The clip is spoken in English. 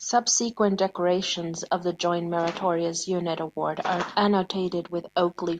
Subsequent decorations of the Joint Meritorious Unit Award are annotated with oak leaf